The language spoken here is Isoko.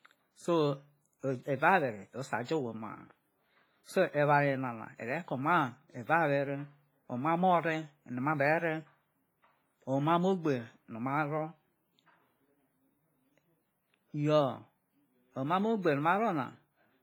so eware ye na ore ko omai eva were omamo ore no ma be re omamo ogbe no maro na